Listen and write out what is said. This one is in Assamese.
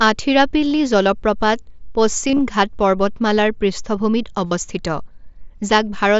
আথিৰাপিল্লী জলপ্ৰপাত পশ্চিম ঘাট পৰ্বতমালাৰ পৃষ্ঠভূমিত অৱস্থিত, যাক